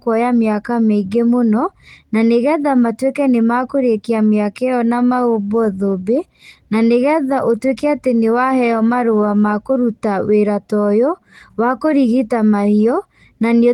kuoya mĩaka mĩingĩ mũno, na nĩgetha matuĩke nĩmakũrĩkia mĩaka ĩyo na mahumbwo thumbĩ, na nĩgetha ũtuĩke atĩ nĩwaheo marũa ma kũruta wĩra ta ũyũ, wa kũrigita mahiũ, na